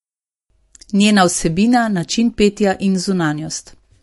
Njena vsebina, način petja in zunanjost.